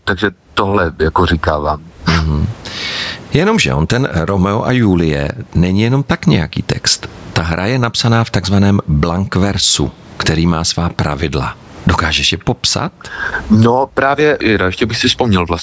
Takže tohle jako říkávám. Hmm. Jenomže on ten Romeo a Julie není jenom tak nějaký text. Ta hra je napsaná v takzvaném blank versu, který má svá pravidla. Dokážeš je popsat? No právě, ještě bych si vzpomněl vlastně